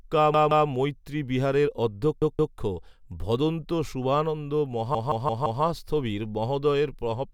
মৈএী বিহারের অধ্যক্ষ, ভদন্ত শূভানন্দ মহাস্থবির মহোদয়ের